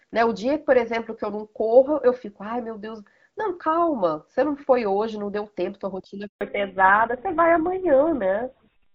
né? O dia, por exemplo, que eu não corro, eu fico, ai meu Deus, não, calma, você não foi hoje, não deu tempo, tua rotina foi pesada, você vai amanhã, né?